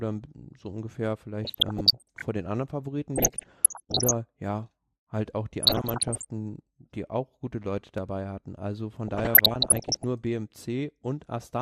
oder so ungefähr vielleicht ähm, vor den anderen Favoriten liegt. Oder ja, halt auch die anderen Mannschaften, die auch gute Leute dabei hatten. Also von daher waren eigentlich nur BMC und Astana